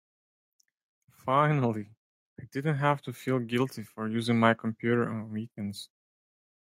Finally I didn't have to feel guilty for using my computer on weekends.